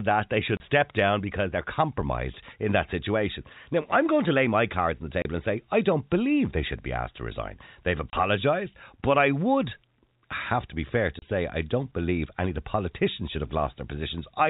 that, they should step down because they're compromised in that situation. Now, I'm going to lay my cards on the table and say, I don't believe they should be asked to resign. They've apologised, but I would have to be fair to say I don't believe any of the politicians should have lost their positions